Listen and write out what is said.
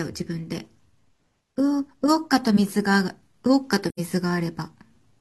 ゃう、自分で。う、ウォッカと水が、ウォッカと水があれば。